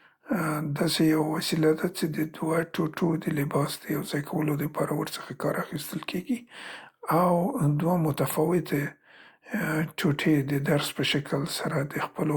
ا داسې یو وسیله ده څې د دوه ټوټو د لباس د یو ځای کولو دپاره ورڅخه کار اخیستل کیګي او دوه متفاوتې ټوټې د درز په شکل سره د خپلو